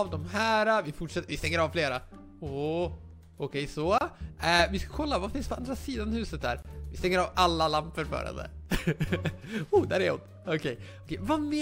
de här. Vi fortsätter. Vi stänger av flera. Åh. Oh. Okej, okay, så. Uh, vi ska kolla. Vad finns på andra sidan huset där. Vi stänger av alla lampor för henne. oh, där är hon. Okej, okay. okay. vad mer